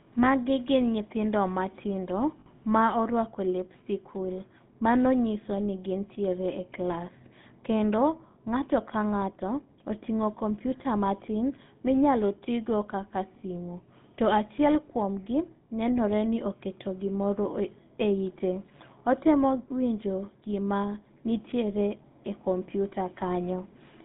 Magi gin nyithindo matindo ma orwako lep sikul. Mano nyiso ni gintiere e klas kendo ng'ato ka ng'ato oting'o komputa matin minyalo tigo kaka simu . To achiel kuomgi nenore ni oketo gimoro e eite otemo winjo gima nitiere e komputa kanyo.